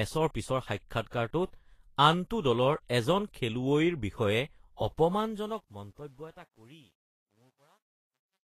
মেচৰ পিছৰ সাক্ষাৎকাৰটোত আনটো দলৰ এজন খেলুৱৈৰ বিষয়ে অপমানজনক মন্তব্য এটা কৰি মোৰ পৰা সন্মান